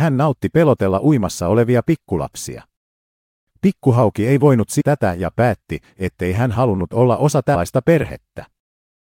hän nautti pelotella uimassa olevia pikkulapsia. Pikkuhauki ei voinut sietää tätä ja päätti, ettei hän halunnut olla osa tällaista perhettä.